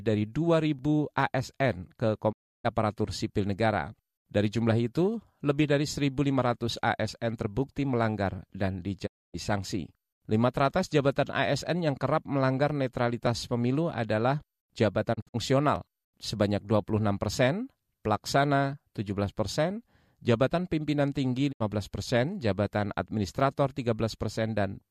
dari 2.000 ASN ke Komisi Aparatur Sipil Negara. Dari jumlah itu, lebih dari 1.500 ASN terbukti melanggar dan dijatuhi sanksi. Lima teratas jabatan ASN yang kerap melanggar netralitas pemilu adalah jabatan fungsional sebanyak 26 persen, pelaksana 17 persen, jabatan pimpinan tinggi 15 persen, jabatan administrator 13 persen, dan